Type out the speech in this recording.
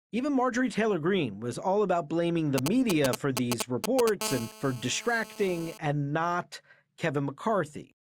Even Marjorie Taylor Greene was all about blaming the media for these reports and for distracting and not Kevin McCarthy.